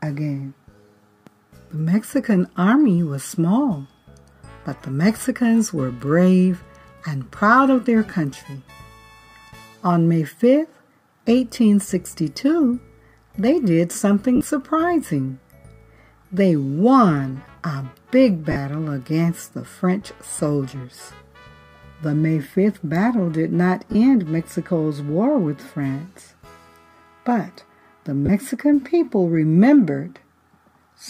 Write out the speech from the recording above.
again. The Mexican army was small, but the Mexicans were brave and proud of their country. On May 5, 1862, they did something surprising. They won a big battle against the French soldiers. The May 5th battle did not end Mexico's war with France, but the Mexican people remembered